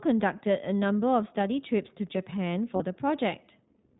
conducted a number of study trips to Japan for the project